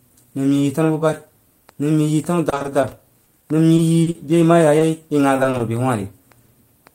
Nəng mii yi tanu bubari nəng mii yi tanu daru dabi nəng mii yi be ima yaye ighan zəg awunu abe wahri